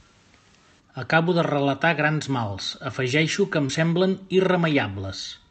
Acabo de relatar grans mals; afegeixo que em semblen irremeiables.